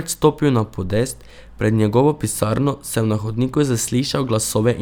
stopil na podest pred njegovo pisarno, sem na hodniku zaslišal glasove